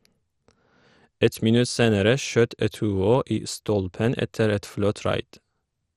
Ett minutt senere skjøt Eto'o i stolpen etter et flott raid.